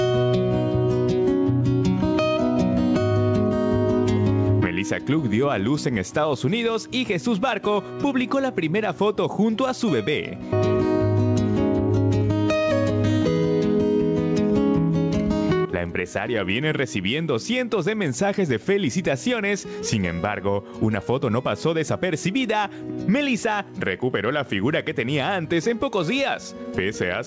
Melissa Klug dio a luz en Estados Unidos y Jesús Barco publicó la primera foto junto a su bebé. La empresaria viene recibiendo cientos de mensajes de felicitaciones, sin embargo, una foto no pasó desapercibida. Melissa recuperó la figura que tenía antes en pocos días, pese a